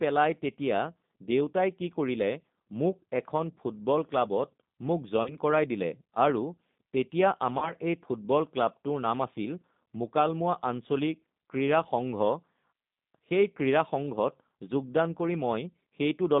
পেলাই তেতিয়া দেউতাই কি কৰিলে মোক এখন ফুটবল ক্লাবত মোক জইন কৰাই দিলে আৰু তেতিয়া আমাৰ এই ফুটবল ক্লাবটোৰ নাম আছিল মুকালমুৱা আঞ্চলিক ক্ৰীড়া সংঘ সেই ক্ৰীড়া সংঘত যোগদান কৰি মই সেইটো